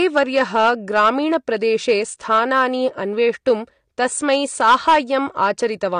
वर्यः ग्रामीणप्रदेशे स्थानानि अन्वेष्टुं तस्मै साहाय्यम् आचरितवान्।